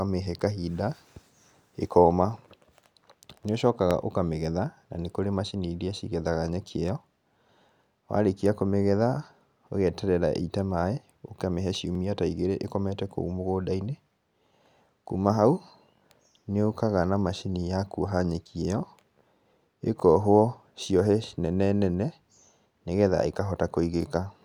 ũkamĩhe kahinda ĩkoma. Nĩ ũcokaga ũkamĩgetha na nĩ kũrĩ macini irĩa igethaga nyeki ĩyo. Warĩkia kũmĩgetha ũgeterera ĩite maĩ, ũkamĩhe ciumia ta igĩrĩ ĩkomete kũu mũgũnda-inĩ. Nĩ ũkaga na macini ya kuoha nyeki ĩyo, ĩkohwo ciohe nene nene nĩgetha ĩkahota kũigĩka.